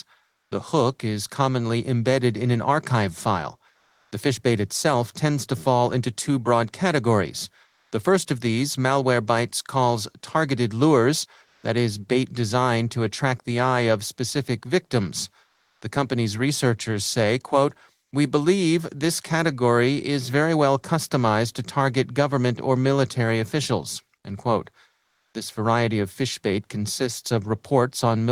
The hook is commonly embedded in an archive file. The phishbait itself tends to fall into two broad categories. The first of these, Malwarebytes, calls targeted lures, that is, bait designed to attract the eye of specific victims. The company's researchers say, quote, we believe this category is very well customized to target government or military officials. This variety of phish bait consists of reports on